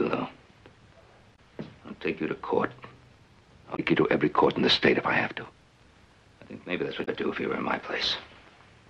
do, though. I'll take you to court. take you to every court in the state if I have to. I think maybe that's what do if he were in my place.